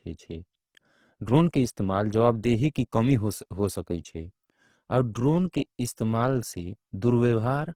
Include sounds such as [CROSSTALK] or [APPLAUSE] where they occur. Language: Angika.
थे। ड्रोन के इस्तमाल जवाबदेही की कमी [HESITATION] हो सकी थे। और ड्रोन के इस्तमाल से दुरवेवार